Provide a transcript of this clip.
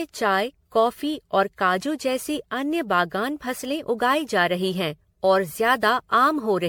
चाय, कॉफी और काजू जैसी अन्य बागान फसलें उगाई जा रही हैं और ज़्यादा आम हो